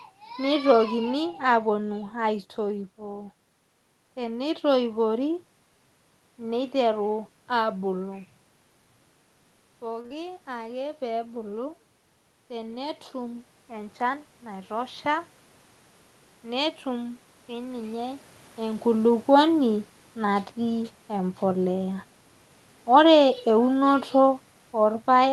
nitokini aapuonu aitoipoo. tenitoopori, neiteru aabulu. pooku ake pee ebulu, tenetum enchan naitosha. netum sii ninye enkulupuoni natii empuliya. ore eunore olpaek